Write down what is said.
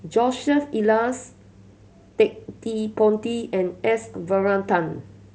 Joseph Elias Ted De Ponti and S Varathan